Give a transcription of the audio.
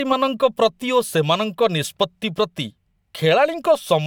ପ୍ରତି ଓ ସେମାନଙ୍କ ନିଷ୍ପତ୍ତି ପ୍ରତି ଖେଳାଳିଙ୍କ